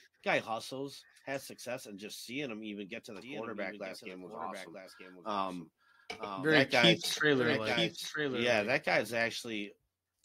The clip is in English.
guy hustles has success and just seeing him even get to the quarterback last game was awesome um very Keith Traylor like yeah that guy's actually